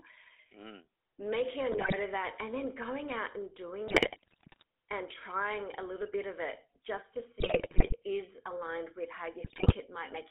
Mm. Making a note of that and then going out and doing it and trying a little bit of it just to see if it is aligned with how you think it might make